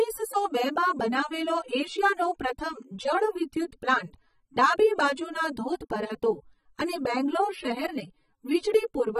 ઓગણીસસો બેમાં બનાવેલો એશિયાનો પ્રથમ જળ વિદ્યુત પ્લાન્ટ ડાબી બાજુના ધોધ પર હતો અને બેંગ્લોર શહેરને વીજળી